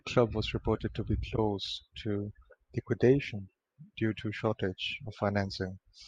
club was reported to be close to liquidation due to shortage of financing.